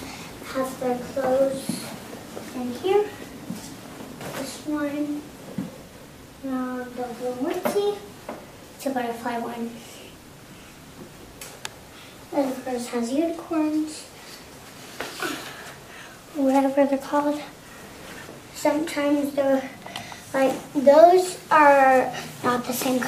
have their clothes in here. This one, now uh, the warranty. It's a butterfly one. And of course has unicorns, whatever they're called. Sometimes they're like, those are not the same